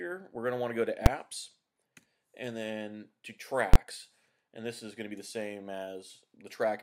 here, we're going to want to go to Apps, and then to Tracks and this is going to be the same as the track